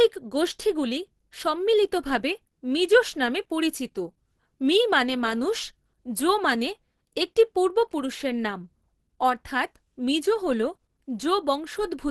গোষ্ঠীগুলি সম্মিলিতভাবে মিজোস নামে পরিচিত, মি মানে মানুষ, জো মানে একটি পূর্বপুরুষের নাম, অর্থাৎ মিজো হল জো বংশোদ্ভূত